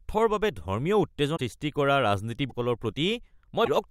বাবে ধৰ্মীয় উত্তেজনাৰ সৃষ্টি কৰা ৰাজনীতিবিদসকলৰ প্ৰতি মই বিৰক্ত